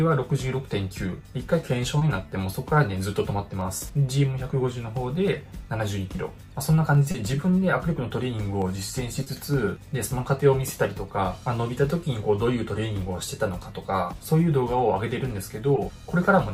は66.9。一回検証になっても、そこからね、ずっと止まってます。GM150 の方で72キロ。まあ、そんな感じで自分で握力のトレーニングを実践しつつ、で、その過程を見せたりとか、まあ、伸びた時にこう、どういうトレーニングをしてたのかとか、そういう動画を上げてるんですけど、これからも